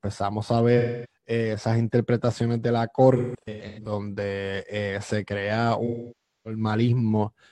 empezamos a ver eh, esas interpretaciones de la corte en donde eh, se crea formalismo